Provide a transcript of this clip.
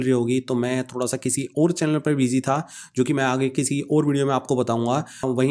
रही होगी तो मैं थोड़ा सा किसी और चैनल पर बिजी था जो कि मैं आगे किसी और वीडियो में आपको बताऊंगा वहीं